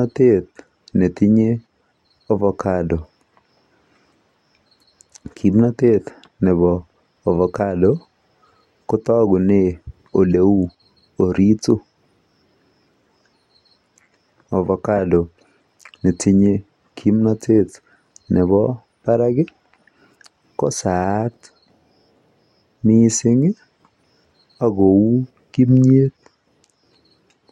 kimnotet netinye avokado kimnotet nepo avokado kotokunen ole uu oritu avokado netinye kimnotet nepo barakiyat kosaat misingi ak kou kimiet